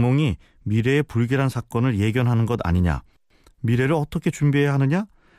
악몽이 미래의 불길한 사건을 예견하는 것 아니냐. 미래를 어떻게 준비해야 하느냐?